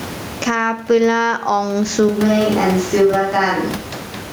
Ka Perumal Ong Bee and Sylvia Tan